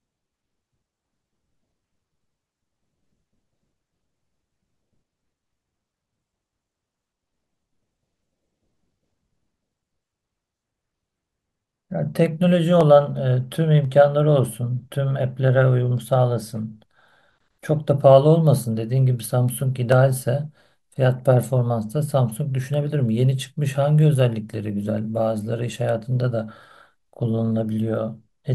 Yani teknoloji olan e, tüm imkanları olsun. Tüm app'lere uyum sağlasın. Çok da pahalı olmasın. Dediğin gibi Samsung idealse fiyat performansta Samsung düşünebilirim. Yeni çıkmış hangi özellikleri güzel? Bazıları iş hayatında da kullanılabiliyor. Ne